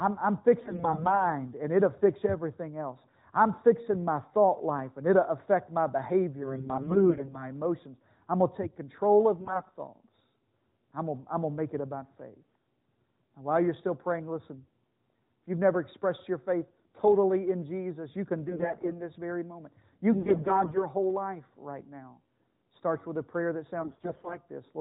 I'm, I'm fixing my mind and it'll fix everything else. I'm fixing my thought life and it'll affect my behavior and my mood and my emotions. I'm going to take control of my thoughts. I'm going to make it about faith. while you're still praying, listen. If you've never expressed your faith totally in Jesus, you can do that in this very moment. You can give God your whole life right now. Starts with a prayer that sounds just like this